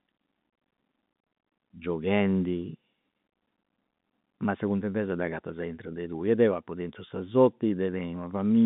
gioghendi, ma sa cuntentesa d'agatas aintru de tui e deu apu tentu sa sorti de tenni una familia,